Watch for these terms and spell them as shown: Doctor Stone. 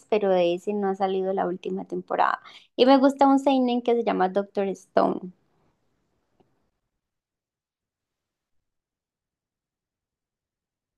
pero de ese no ha salido la última temporada. Y me gusta un seinen que se llama Doctor Stone.